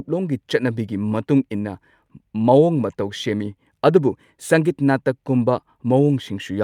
ꯅꯣꯡꯆꯨꯞꯂꯣꯝꯒꯤ ꯆꯠꯅꯕꯤꯒꯤ ꯃꯇꯨꯡ ꯏꯟꯅ ꯃꯑꯣꯡ ꯃꯇꯧ ꯁꯦꯝꯃꯤ ꯑꯗꯨꯕꯨ ꯁꯪꯒꯤꯠ ꯅꯥꯇꯛꯀꯨꯝꯕ ꯃꯑꯣꯡꯁꯤꯡꯁꯨ